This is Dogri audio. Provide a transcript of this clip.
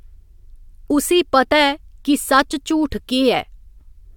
उसी पता ऐ कि सच्च झूठ केह् ऐ।